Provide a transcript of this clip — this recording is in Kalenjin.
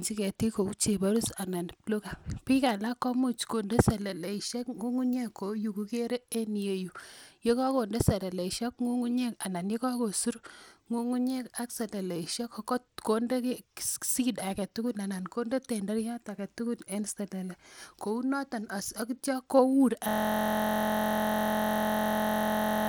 ketik kou cheborus anan bluegum, biik alak komuch konde seleleisiek ng'ung'unyek kou yukikere en iyeyu yekakonde seleleisiek ng'ung'unyek anan yekakosur ng'ung'unyek ak seleleisiek konde seed aketugul anan konde tenderiat aketugul en selele kou noton ak itya kour